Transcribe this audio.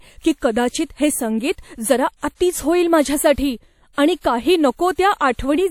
की कदाचित हे संगीत जरा अतीच होईल माझ्यासाठी आणि काही नको त्या आठवणी